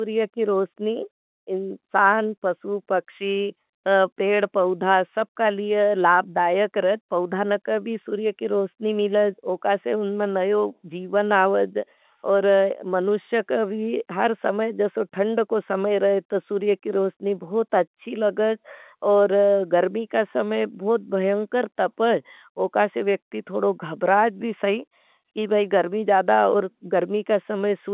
सूर्यकी रोषनी, इन्सान, पसू, पक्षी, पेड, पवधा सब का लिये लाबदायक रज। पवधा न कभी सूर्यकी रोषनी मिल ज, ओकासे उनमें नयोग जीवन आवज। और मनुष्य कभी हर समय, जसो थंड को समय रहे, तो सूर्यकी रोषनी बहुत अच्छी लगज। और गर्मी का समय भुध भयांकर तपज, ओकासे वेक्ती थोड़ो घबराज भी सही। कि बही गर्मी जदा, और गर्मी का समय